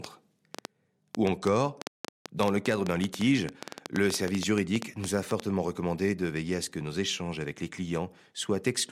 Ou encore, dans le cadre d'un litige, le service juridique nous a fortement recommandé de veiller à ce que nos échanges avec les clients soient